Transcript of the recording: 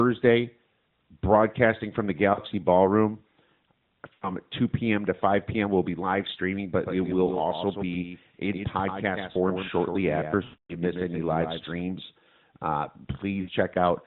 Thursday, broadcasting from the Galaxy Ballroom from 2 p.m. to 5 p.m. We'll be live streaming, but it will also be in podcast form shortly after. miss any live streams, uh, please check out